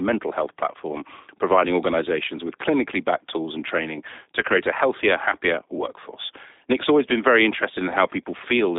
mental health platform providing organizations with clinically backed tools and training to create a healthier, happier workforce. Nick's always been very interested in how people feel